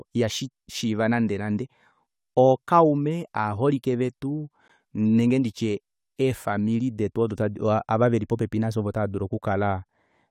iha shishiiva nande nande ookaume aaholike vetu nenge nditye eefamili detu ava veli popepi nafye ovo tava dulu okukala